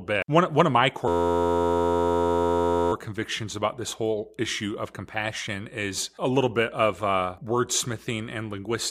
bit. One one of my core convictions about this whole issue of compassion is a little bit of uh, wordsmithing and linguistics,